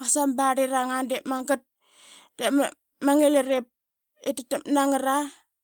Qasa ma barliranga de magat da ma ngit ip tatakmat na ngra,